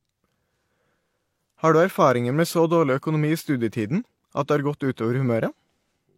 Har du erfaringer med så dårlig økonomi i studietiden at det har gått utover humøret?